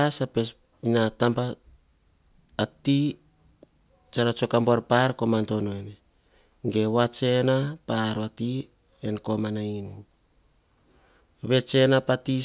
kas tsara tsoe kah buar pah ar vati koh badono0 ene. Ge vamatopoena